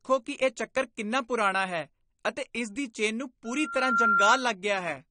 ਕਿ ਇਹ ਚੱਕਰ ਕਿੰਨਾ ਪੁਰਾਣਾ ਹੈ ਅਤੇ ਇਸ ਦੀ ਚੇਨ ਨੂੰ ਪੂਰੀ ਤਰ੍ਹਾਂ ਜੰਗਾਲ ਲੱਗ ਗਿਆ ਹੈ।